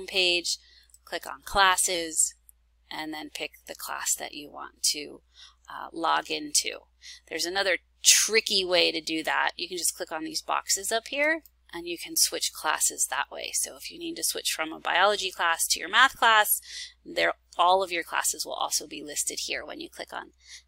homepage. Click on classes and then pick the class that you want to uh, log into. There's another tricky way to do that. You can just click on these boxes up here and you can switch classes that way. So if you need to switch from a biology class to your math class, there all of your classes will also be listed here when you click on